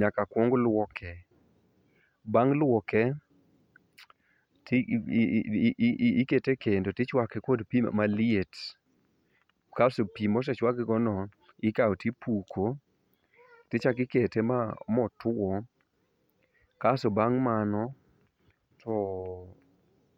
nyaka kuong lwoke, bang' lwoke tikete e kendo tichwake kod pi maliet kasto pi mosechwakgigono ikawo tipuko tichako ikete motwo kasto bang' mano to